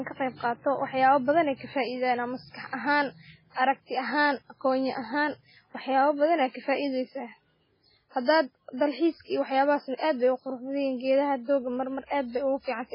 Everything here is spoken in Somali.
kaqebqao, waxyaba badan ay kafidan maskax ahan aragti ahan, aqonita ahan, wax yaba badan ad kafaideysa ,hadad dal xis iyo wax yabahas ad bay u qurux badan yihin gedaha doga ad bay o gu ficant